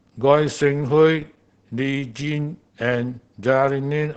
Goi Seng Hui Lee Tjin and Zarinah